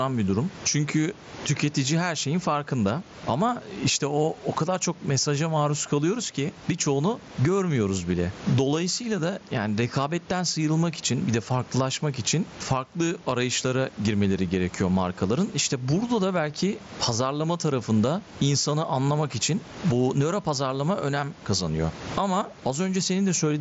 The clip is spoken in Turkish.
bir durum. Çünkü tüketici her şeyin farkında ama işte o o kadar çok mesaja maruz kalıyoruz ki birçoğunu görmüyoruz bile. Dolayısıyla da yani rekabetten sıyrılmak için bir de farklılaşmak için farklı arayışlara girmeleri gerekiyor markaların. İşte burada da belki pazarlama tarafında insanı anlamak için bu nöro pazarlama önem kazanıyor. Ama az önce senin de söylediğin